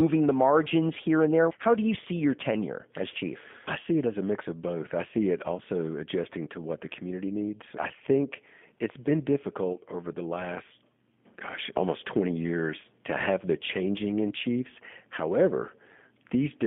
moving the margins here and there? How do you see your tenure as chief? I see it as a mix of both. I see it also adjusting to what the community needs. I think it's been difficult over the last, gosh, almost 20 years to have the changing in chiefs. However, these